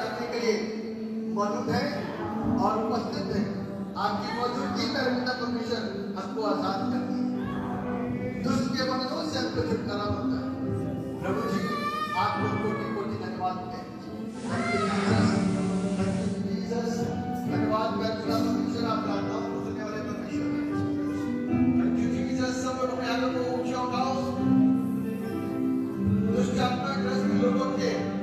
करने के लिए मौजूद है और उपस्थित है आपकी मौजूदगी में पिता परमेश्वर हमको आजाद करती है दुष्ट के बंधनों से हमको छुटकारा मिलता है प्रभु जी आपको कोटि कोटि धन्यवाद देते हैं Senhor.